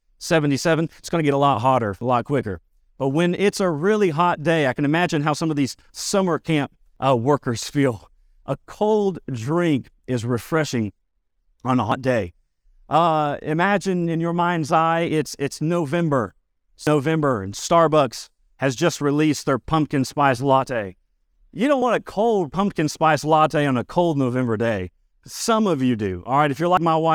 77. It's going to get a lot hotter, a lot quicker. But when it's a really hot day, I can imagine how some of these summer camp uh, workers feel. A cold drink is refreshing on a hot day. Uh, imagine in your mind's eye, it's, it's November. It's November, and Starbucks has just released their pumpkin spice latte. You don't want a cold pumpkin spice latte on a cold November day. Some of you do. All right, if you're like my wife,